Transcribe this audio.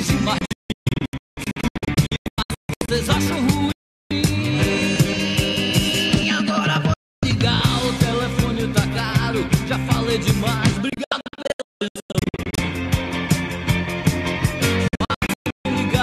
mais de mim? Se tudo que eu faço vocês acham ruim. demais, obrigado pela atenção. Mas se alguém